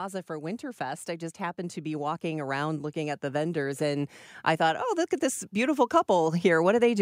Plaza for Winterfest. I just happened to be walking around looking at the vendors and I thought, oh, look at this beautiful couple here. What are they